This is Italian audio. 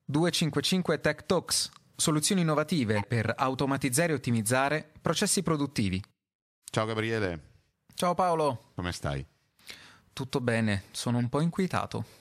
255 Tech Talks, soluzioni innovative per automatizzare e ottimizzare processi produttivi. Ciao Gabriele. Ciao Paolo. Come stai? Tutto bene, sono un po' inquietato.